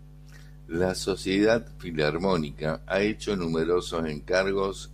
La Sociedad Filarmónica ha hecho numerosos encargos